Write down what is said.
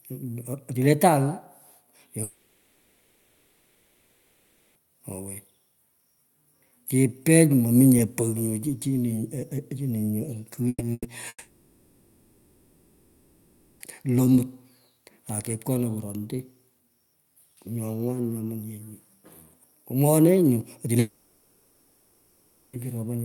otino le tagh kingiwan owoi. Kipech, mominye pogh nyu chini nyu chini nyu kiyeghoi. lomut, ake pkonoi koronete nyo ngwan nyoman nye nyu, omwoone yee nyu otite kiropin